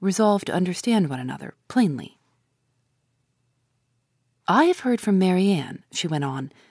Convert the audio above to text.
resolved to understand one another plainly. I have heard from Marian, she went on,